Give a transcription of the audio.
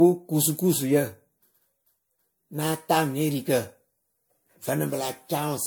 pwo kusukusuyǝ, náa taa ne erikǝ. vǝnɨŋ pɨla caa ŋwɨ